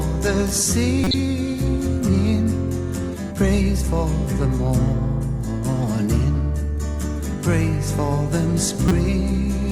the singing, praise for the morning, praise for them springing